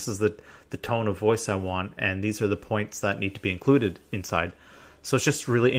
is the the tone of voice i want and these are the points that need to be included inside so it's just really